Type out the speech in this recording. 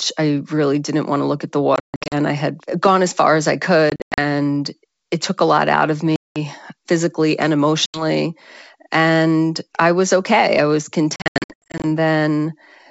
I really didn't want to look at the water again. I had gone as far as I could, and it took a lot out of me physically and emotionally. And I was okay, I was content. And then